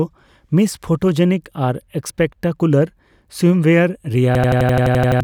miss photogenic ᱟᱨ spectacular swimwear ᱼᱨᱮᱭᱟᱜ